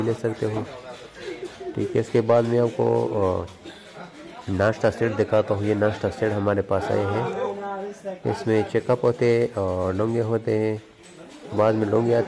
ले सकते हो ठीक है इसके बाद मैं आपको नाश्ता सेट दिखाता हूँ ये नाश्ता सेट हमारे पास आए हैं इसमें चेकअप होते हैं और लोंगे होते हैं बाद में लोंगे आते